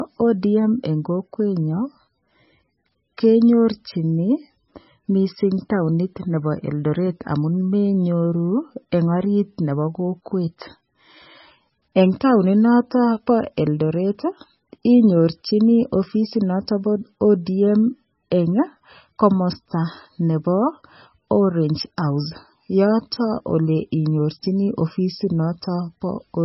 ODM eng kowenyo kenyorchini mising taonit nebo Eldoret amun menyoru en orit nebo kokwet, eng taoni noto bo Eldoret ii, inyorchini ofisi noto bo ODM eng ii, komosta nebo orange house, yoto oleinyorchini ofisinoto bo